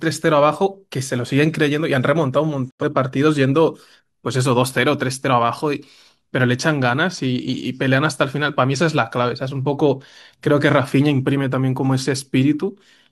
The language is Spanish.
tres cero abajo, que se lo siguen creyendo y han remontado un montón de partidos yendo, pues eso, dos cero tres cero abajo, y- pero le echan ganas y, y- y pelean hasta el final. Para mí esa es la clave. o sea, Es un poco, creo que Rafinha imprime también como ese espíritu